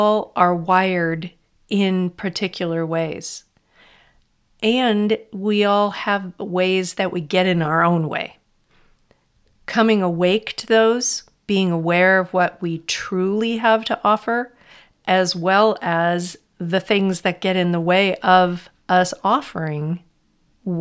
all are wired in particular ways. And we all have ways that we get in our own way. Coming awake to those, being aware of what we truly have to offer, as well as the things that get in the way of us offering